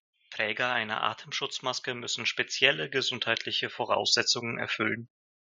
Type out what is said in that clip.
Träger einer Atemschutzmaske müssen spezielle gesundheitliche Voraussetzungen erfüllen.